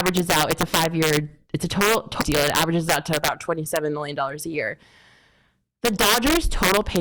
averages out. It's a five year. It's a total total deal. It averages out to about twenty seven million dollars a year. The Dodgers' total